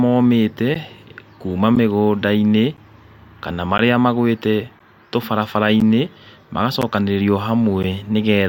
momĩte kuma mĩgũnda-inĩ, kana marĩa magwĩte tũbarabara-inĩ, magacokanĩrĩrio hamwe nĩgetha